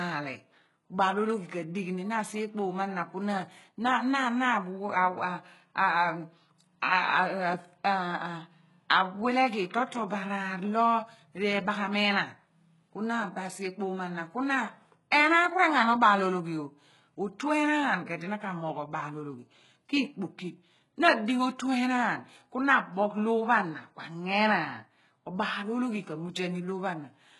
ebaali obalologhi ka dighni na asighi ekpoun mo ana ku na awile ghi toro toro bo, araar lo re bagha mi ina ku akipasi ekpon ana ku na enaan ku rengho obaalo loghio otu enaan ku edi naka mogh obalologhi ki ikpoki na digi otu enaan ku na abogh loor pha na bile